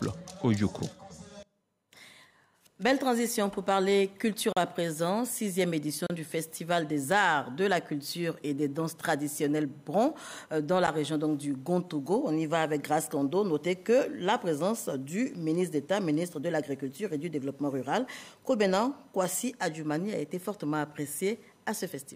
Ojuku. Belle transition pour parler culture à présent, sixième édition du Festival des arts, de la culture et des danses traditionnelles Bron euh, dans la région donc du Gontogo. On y va avec Grâce Kondo. Notez que la présence du ministre d'État, ministre de l'Agriculture et du Développement Rural, Kobenan Kwasi Adjumani, a été fortement appréciée à ce festival.